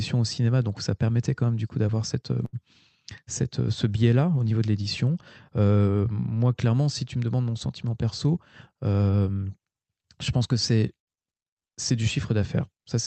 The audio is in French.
au cinéma, donc ça permettait quand même du coup d'avoir cette, cette, ce biais-là au niveau de l'édition. moi, clairement, si tu me demandes mon sentiment perso, je pense que c'est du chiffre d'affaires, ça c'est